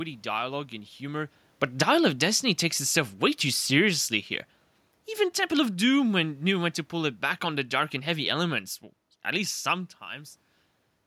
witty dialogue and humor, but Dial of Destiny takes itself way too seriously here. Even Temple of Doom knew when to pull it back on the dark and heavy elements, well, at least sometimes.